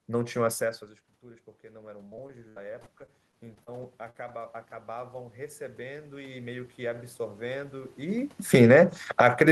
não tinham acesso às escrituras, porque não eram monges da época, então, acaba, acabavam recebendo e meio que absorvendo e, enfim, né? Acreditando